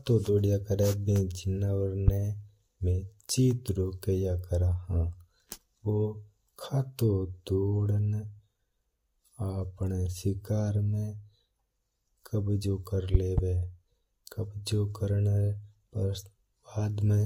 डोड्या करया है बी जिणावर ना चित्रो किया करया हाँ। वो खातो डोडण अपणा शिकार ना कब्जो कर लेवा है ओर। कभी करना बाद में